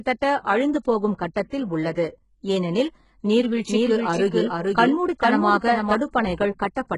கிட்டத்தட்ட அழிந்துபோகும் கட்டத்தில் உள்ளது, ஏனெனில் நீர்வீழ்ச்சிக்கு அருகில் கண்மூடித்தனமாக தடுப்பணைகள்